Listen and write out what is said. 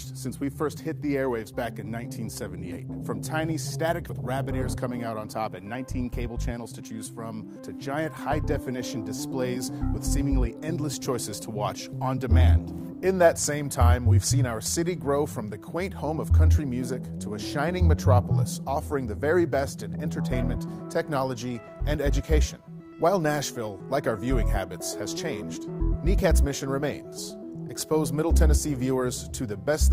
since we first hit the airwaves back in 1978. From tiny static-filled with rabbit ears coming out on top and 19 cable channels to choose from, to giant high-definition displays with seemingly endless choices to watch on demand. In that same time, we've seen our city grow from the quaint home of country music to a shining metropolis offering the very best in entertainment, technology, and education. While Nashville, like our viewing habits, has changed, NECAT's mission remains expose Middle Tennessee viewers to the best